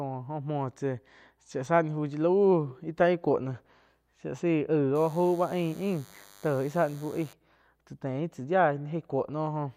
jó-jo muoh tzáh chá záh ni fu yi lau íh taih cuo noh téh ih zá ni fu aig, chá tein tsa yaih cuo no oh,